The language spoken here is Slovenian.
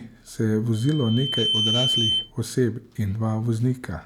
se je vozilo nekaj odraslih oseb in dva voznika.